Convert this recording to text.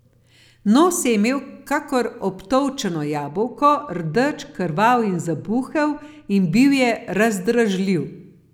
Nos je imel kakor obtolčeno jabolko, rdeč, krvav in zabuhel, in bil je razdražljiv.